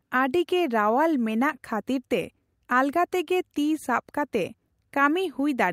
ᱟᱹᱰᱤ ᱜᱮ ᱨᱟᱣᱟᱞ ᱢᱮᱱᱟᱜ ᱠᱟᱷᱹᱛᱤᱨ ᱛᱮ ᱟᱞᱜᱟ ᱛᱮᱜᱮ ᱛᱤ ᱥᱟᱵ ᱠᱟᱛᱮ ᱠᱟᱹᱢᱤ ᱦᱩᱭ